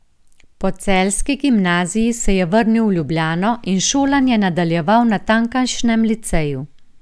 Po celjski gimnaziji se je vrnil v Ljubljano in šolanje nadaljeval na tamkajšnjem liceju.